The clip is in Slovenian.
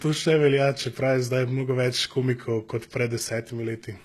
to še velja, čeprav je zdaj mnogo več komikov kot pred desetimi leti?